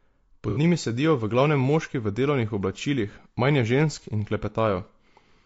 Pod njimi sedijo v glavnem moški v delovnih oblačilih, manj je žensk, in klepetajo.